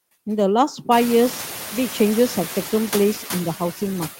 in the last five years big changes have taken place in the housing market